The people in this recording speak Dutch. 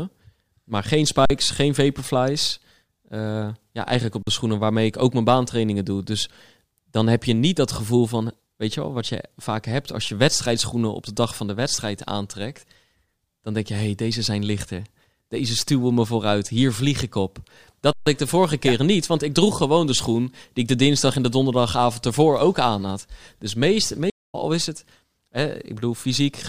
Maar geen spikes, geen vaporflies. Eh, ja, eigenlijk op de schoenen waarmee ik ook mijn baantrainingen doe. Dus dan heb je niet dat gevoel van, weet je wel, wat je vaak hebt als je wedstrijdschoenen op de dag van de wedstrijd aantrekt. Dan denk je, hé, hey, deze zijn lichter. Deze stuwen me vooruit. Hier vlieg ik op. Dat ik de vorige keren niet, want ik droeg gewoon de schoen die ik de dinsdag en de donderdagavond ervoor ook aan had. Dus meest, meestal al is het ik bedoel, fysiek